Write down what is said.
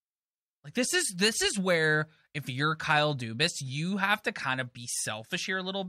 like this is this is where if you're Kyle Dubas, you have to kind of be selfish here a little